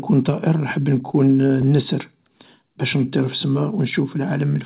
نكون طائر حاب نكون نسر باش نطير في السما و نشوف العام من